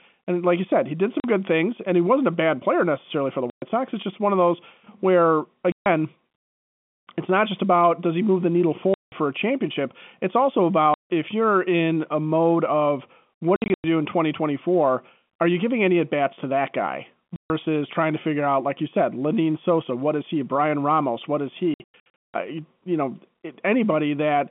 And like you said, he did some good things, and he wasn't a bad player necessarily for the White Sox. It's just one of those where, again, it's not just about does he move the needle forward for a championship. It's also about if you're in a mode of what are you going to do in 2024? Are you giving any at bats to that guy versus trying to figure out, like you said, Lenyn Sosa, what is he? Bryan Ramos, what is he? Uh, you, know, it, anybody that